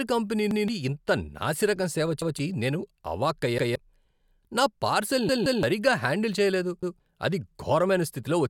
Company నుండి ఇంత నాసిరకం సేవ చూసి నేను ఆవాక్కయ్యాను. నా పార్సల్ని సరిగ్గా హ్యాండల్ చెయ్యలేదు, అది ఘోరమైన స్థితిలో